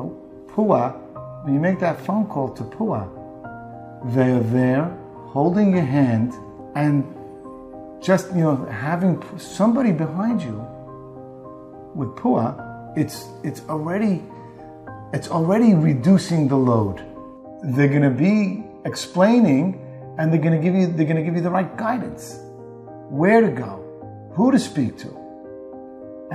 But PUAH when you make that phone call to PUAH, they're there holding your hand and just, you know, having somebody behind you with PUAH, it's, it's already, it's already reducing the load. They're going to be explaining and they're going to give you, they're going to give you the right guidance, where to go, who to speak to.